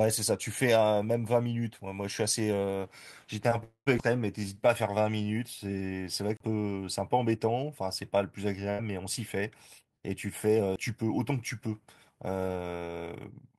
Ouais, c'est ça. Tu fais euh, même 20 minutes. Moi, moi, je suis assez. euh, j'étais un peu extrême, mais t'hésites pas à faire 20 minutes. C'est, c'est vrai que peu, c'est un peu embêtant. Enfin, c'est pas le plus agréable, mais on s'y fait. Et tu le fais euh, tu peux, autant que tu peux. Euh,